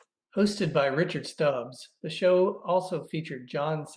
Hosted by Richard Stubbs, the show also featured John